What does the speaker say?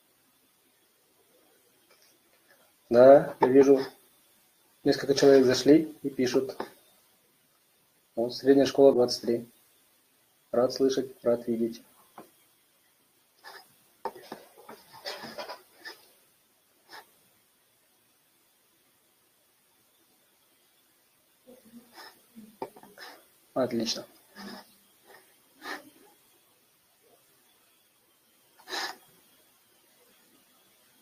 Да, я вижу. Несколько человек зашли и пишут. Ну, средняя школа 23. Рад слышать, рад видеть. Отлично.